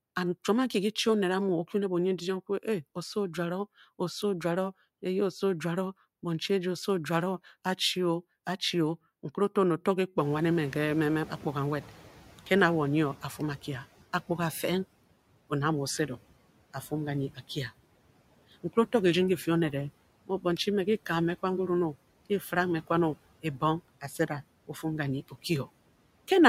And-chiom anki ki chi oned a mu okyu ne bunyindifitiem o-fu eey. oso o- juane oso o-juane. eyeey oso o-juane o. bonchi eji oso-juane a-chio a-chio nkere eto. oned oto ki kpong wan emen ke akpuga ke na wo nyi o. a-fun a-kye a, akpuga a-feing, oned amu osed o. a-fun ganyi akye. nkere oto kirding kifii oned e. o bonchi mme kikka me kwan kirun o, ki firang me kwang o?ebong? a-seda o-fum gani okyi o. ke na